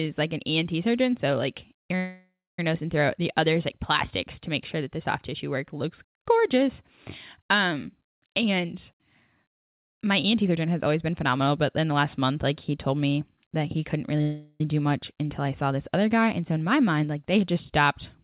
like an ENT surgeon, so like ear, nose, and throat. The other is like plastics to make sure that the soft tissue work looks gorgeous. Um, and my ENT surgeon has always been phenomenal, but in the last month, like he told me that he couldn't really do much until I saw this other guy. And so in my mind, like they had just stopped